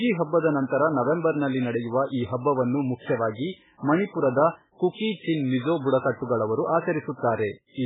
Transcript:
ಹಬ್ಬದ ನಂತರ ನವೆಂಬರ್ನಲ್ಲಿ ನಡೆಯುವ ಈ ಹಬ್ಬವನ್ನು ಮುಖ್ಯವಾಗಿ ಮಣಿಪುರದ ಕುಕೀ ಚಿನ್ ಮಿಜ಼ೋ ಬುಡಕಟ್ಟುಗಳವರು ಆಚರಿಸುತ್ತಾರೆ,